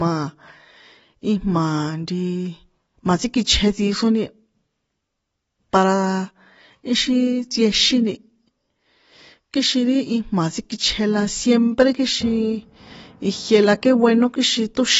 ijma̱-a̱ nti, jma̱tsꞌikꞌichje tixroni, para íxin tsiexíni, kixin ri ijma̱ tsíkꞌichje la siempre kixin ijie la ke bueno kixin ṭóxin